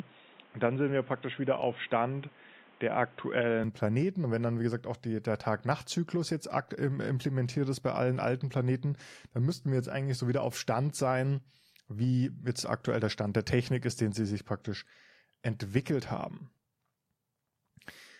Und dann sind wir praktisch wieder auf Stand der aktuellen Planeten. Und wenn dann, wie gesagt, auch die, der Tag-Nacht-Zyklus jetzt implementiert ist bei allen alten Planeten, dann müssten wir jetzt eigentlich so wieder auf Stand sein, wie jetzt aktuell der Stand der Technik ist, den sie sich praktisch entwickelt haben.